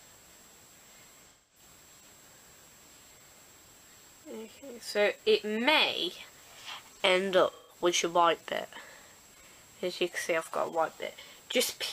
okay so it may end up with your white bit as you can see I've got a white bit just